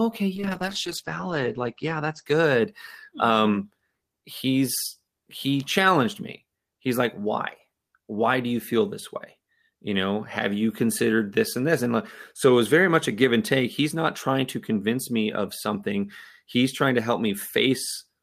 oh, okay, yeah, that's just valid. Like, yeah, that's good. Mm-hmm. Um, he's, he challenged me. He's like, why? Why do you feel this way? You know, have you considered this and this? And like, so it was very much a give and take. He's not trying to convince me of something, he's trying to help me face